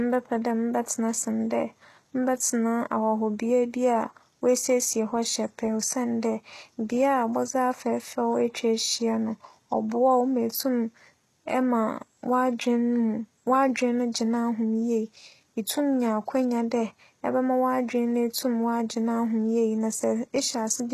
mebɛpɛ dɛ mebɛtsena sen dɛ mebɛtsena ahͻho bea bi a woesiesie hͻ hyɛpɛɛ osiandɛ bea abͻdze afɛɛfɛw etwa ehyia no, ͻboa wo ma itum ema w'adwen no gye n'ahom yie. Itum nya akwanya dɛ ebɛma w'adwen etum w'agye n'ahom yie na ehyɛ ase dɛ